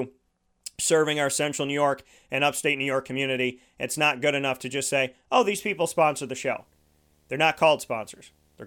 serving our central New York and upstate New York community, it's not good enough to just say, "Oh, these people sponsor the show." They're not called sponsors. They're